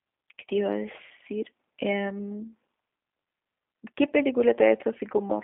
¿qué te iba a decir? Em, ¿qué película te ha hecho así como